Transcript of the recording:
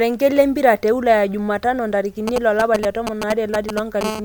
Omarenke lempira te Ulaya jumatano 06.12.2017